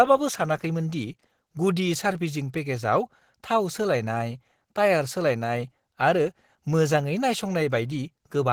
माब्लाबाबो सानाखैमोन दि गुदि सार्भिसिं पेकेजआव थाव सोलायनाय, टाया'र सोलायनाय आरो मोजाङै नायसंनाय बायदि गोबां